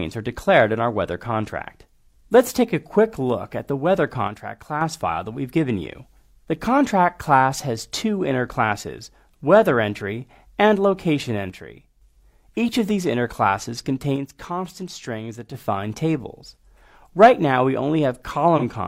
are declared in our weather contract. Let's take a quick look at the weather contract class file that we've given you. The contract class has two inner classes, weather entry and location entry. Each of these inner classes contains constant strings that define tables. Right now we only have column